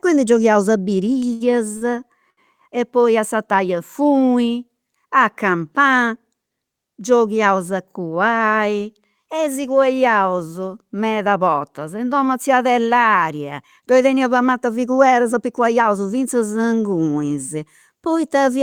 duncas gioghiaus a birillias e poi a sartai a funi, a campana, gioghiaus a cuai e si cuaiaus medas bortas in dom'e tzia Adelaria, ddoi teniat una mat'e figuera, s'apicuaiaus finzas ingunis poita fiat